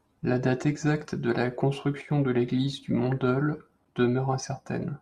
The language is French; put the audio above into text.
La date exacte de la construction de l'église du Mont-Dol demeure incertaine.